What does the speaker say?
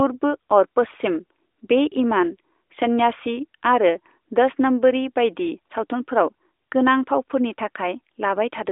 'पूर्ब aur Paschim', 'Beimaan', 'Sanyasi' आरो 'दस नम्बरी' बायदि सावथुनफोराव गोनां फावफोरनि थाखाय लाबाय